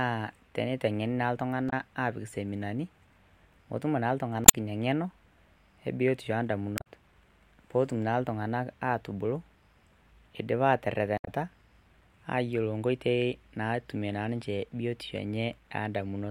teneteng'eni naa iltung'anak apik iseminani motumo naa iltung'anak inia ng'eno ebiotisho ondamunot pootum naa iltung'anak atubulu idipa aterretanata ayiolou nkoitoi natumie naa ninche biotisho enye andamunot.